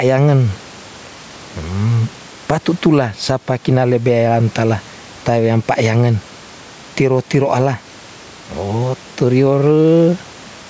yangen pa tu tula sapa kina lebean tala ta weam pa yangen tiro tiro ala "oh" torio re